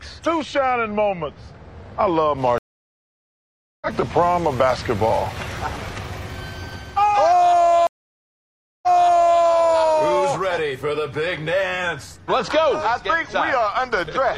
Two shining moments. I love March like the prom of basketball. oh! Who's ready for the big dance? Let's go. Let's I think we are underdressed.